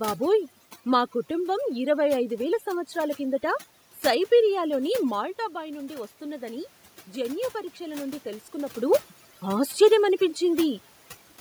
అయ్యబాబోయ్! మా కుటుంబం ఇరవై అయిదు వేల సంవత్సరాల కిందట సైబీరియాలోని మాల్టా బాయ్ నుండి వస్తున్నదని జన్యు పరీక్షల నుండి తెలుసుకున్నప్పుడు ఆశ్చర్యమనిపించింది.